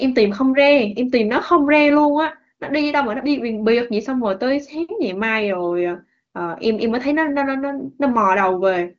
em tìm không ra em tìm nó không ra luôn á nó đi đâu mà nó đi biển biệt vậy xong rồi tới sáng ngày mai rồi ờ, em em mới thấy nó nó nó nó, nó mò đầu về